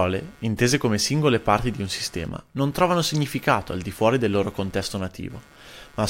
parole, intese come singole parti di un sistema, non trovano significato al di fuori del loro contesto nativo, ma